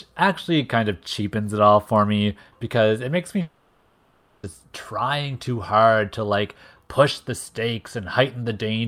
actually kind of cheapens it all for me because it makes me just trying too hard to like push the stakes and heighten the danger